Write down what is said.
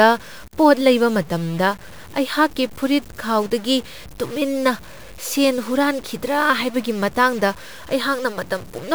ꯄꯣꯠ ꯂꯩꯕ ꯃꯇꯝꯗ ꯑꯩꯍꯥꯛꯀꯤ ꯐꯨꯔꯤꯠꯈꯥꯎꯗꯒꯤ ꯇꯨꯃꯤꯟꯅ ꯁꯦꯟ ꯍꯨꯔꯥꯟꯈꯤꯗ꯭ꯔꯥ ꯍꯥꯏꯕꯒꯤ ꯃꯇꯥꯡꯗ ꯑꯩꯍꯥꯛꯅ ꯃꯇꯝ